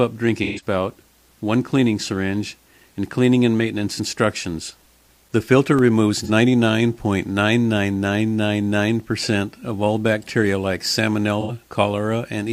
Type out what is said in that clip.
drinking spout, one cleaning syringe, and cleaning and maintenance instructions. The filter removes 99.99999% of all bacteria like Salmonella, cholera, and